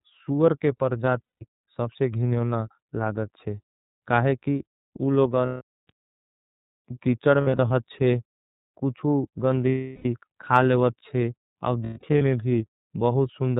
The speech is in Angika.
सूवर के परजाति सबसे घीनवना। लागत छे काहे की उलोगन कीचड में रहत छे कुछु गंदिगी। भी खालेवत छे और देखे में भी बहुत सुंदर